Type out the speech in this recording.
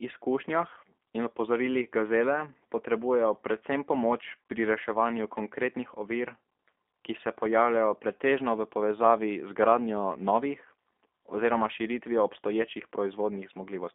izkušnjah in opozorilih gazele potrebujejo predvsem pomoč pri reševanju konkretnih ovir, ki se pojavljajo pretežno v povezavi z gradnjo novih oziroma s širitvijo obstoječih proizvodnih zmogljivosti.